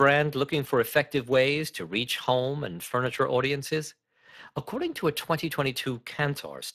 brand looking for effective ways to reach home and furniture audiences? According to a 2022 Kantar